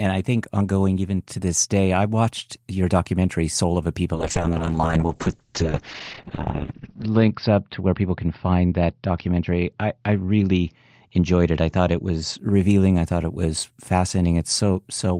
and, I think ongoing even to this day. I watched your documentary "Soul of a People." I found that online. We'll put uh, uh, links up to where people can find that documentary. I, I really enjoyed it. I thought it was revealing. I thought it was fascinating. It's so, so